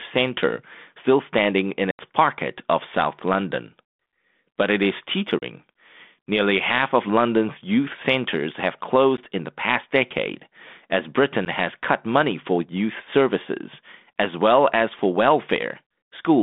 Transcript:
center still standing in pocket of South London. But it is teetering. Nearly half of London's youth centers have closed in the past decade, as Britain has cut money for youth services, as well as for welfare, school,